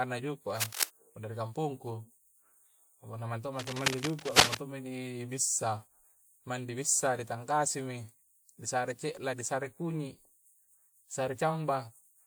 juku'a punna ri kampongku punna maeng to' maki melli juku'a lampa tommi di bissa' maeng di bissa, di tangkasimi, di sare ce'la, disare kunyi' disare camba